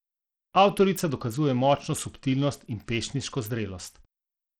Avtorica dokazuje močno subtilnost in pesniško zrelost.